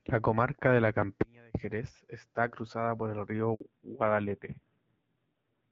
La comarca de la Campiña Jerez está cruzada por el río Guadalete.